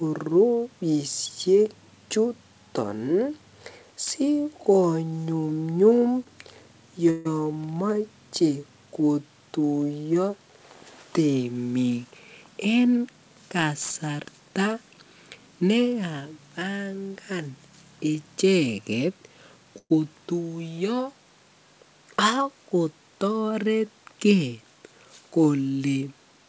kurubishe chuton siko nyumnyum yomoche kotuiyo temik en kasarta neykabangan icheket kotuiyo ak kotoretke kolee